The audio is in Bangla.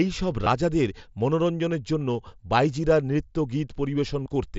এই সব রাজাদের মনোরঞ্জনের জন্য বাঈজীরা নৃত্য গীত পরিবেশন করতেন